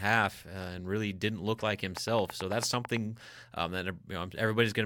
half uh, and really didn't look like himself. So that's something um, that you know, everybody's going